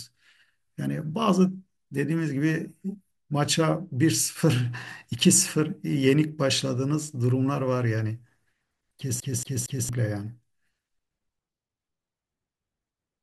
Yani bazı dediğimiz gibi maça 1-0, 2-0 yenik başladığınız durumlar var yani. Kesinlikle yani.